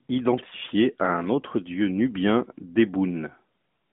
identifié à un autre dieu nubien Dedoun.